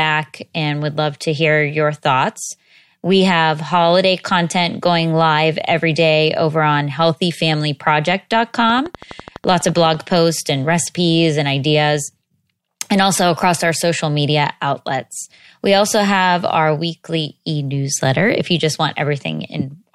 feedback and would love to hear your thoughts. We have holiday content going live every day over on healthyfamilyproject.com. Lots of blog posts and recipes and ideas and also across our social media outlets. We also have our weekly e newsletter if you just want everything in